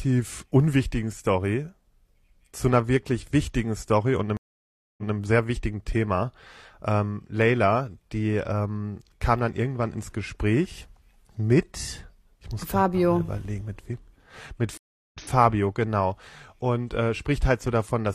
relativ unwichtigen Story zu einer wirklich wichtigen Story und einem sehr wichtigen Thema. Ähm, Layla, die ähm, kam dann irgendwann ins Gespräch mit, ich muss Fabio überlegen, mit wem? mit Fabio, genau. Und äh, spricht halt so davon, dass